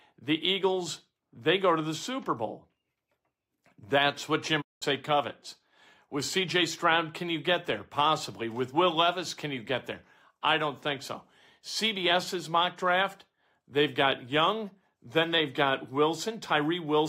The Eagles, they go to the Super Bowl. That's what Jim Irsay covets. With CJ Stroud, can you get there? Possibly. With Will Levis, can you get there? I don't think so. CBS's mock draft, they've got Young, then they've got Wilson, Tyree